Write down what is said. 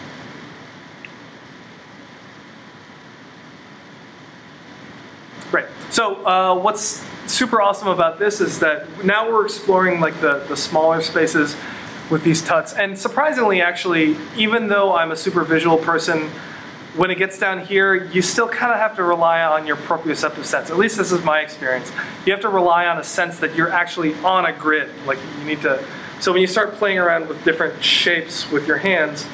So uh, what's super awesome about this is that now we're exploring like the, the smaller spaces with these tuts. And surprisingly, actually, even though I'm a super visual person, when it gets down here, you still kind of have to rely on your proprioceptive sense. At least this is my experience. You have to rely on a sense that you're actually on a grid. Like you need to. So when you start playing around with different shapes with your hands,